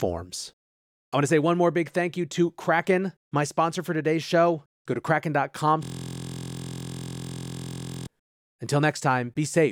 forms. I want to say one more big thank you to Kraken, my sponsor for today's show. Go to kraken.com Until next time, be safe